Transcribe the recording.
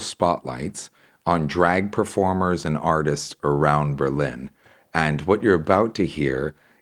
spotlights on drag performers and artists around Berlin. And what you're about to hear